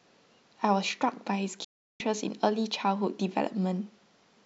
I was struck by his keen interest in early childhood development